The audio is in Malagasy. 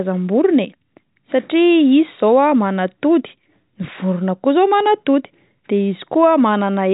karazam-borona e, satria izy izao a manatody, ny vorona koa zao manatody, de izy koa manana